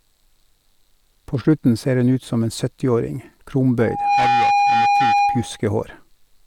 På slutten ser hun ut som en 70-åring , krumbøyd, herjet og med tynt pjuskehår.